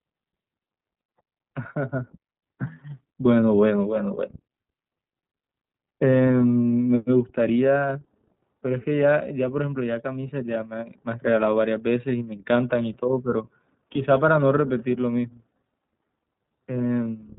Bueno, bueno, bueno, bueno. Em, me gustaría, pero es que ya, ya por ejemplo, ya camisas ya me, han- me has regalado varias veces y me encantan y todo, pero quizá para no repetir lo mismo. Em,